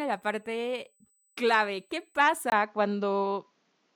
la parte clave. ¿Qué pasa cuando